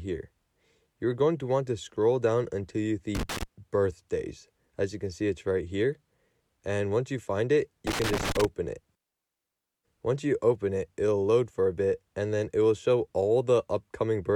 here. You're going to want to scroll down until you see birthdays. As you can see, it's right here. And once you find it, you can just open it. Once you open it, it'll load for a bit and then it will show all the upcoming